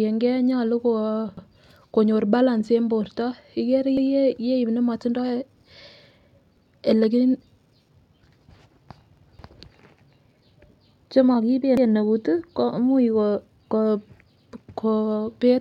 kotiyengee nyolu kokonyor balance en borto , ikere yeib nemotindo eleki chemokiben eut tii imuch ko kobet